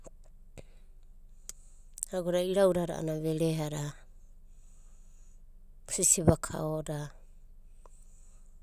Agoda ira'udada a'ana vereada, sisiba kaoda